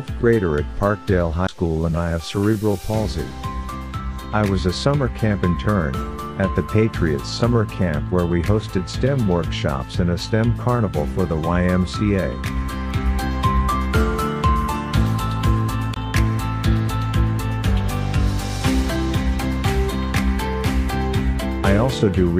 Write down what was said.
grader at Parkdale High School and I have cerebral palsy. I was a summer camp intern at the Patriots summer camp where we hosted STEM workshops and a STEM carnival for the YMCA. I also do